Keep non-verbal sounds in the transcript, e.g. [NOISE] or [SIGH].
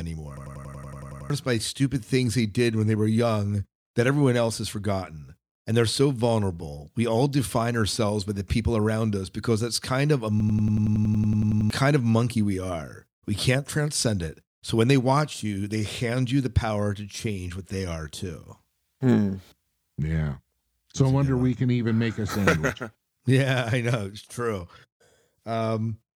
anymore. embarrassed by stupid things they did when they were young that everyone else has forgotten. And they're so vulnerable. We all define ourselves by the people around us because that's kind of a kind of monkey we are. We can't transcend it. So when they watch you, they hand you the power to change what they are too. Hmm. Yeah. So I wonder we can even make a sandwich. [LAUGHS] Yeah, [LAUGHS] I know. It's true. Um,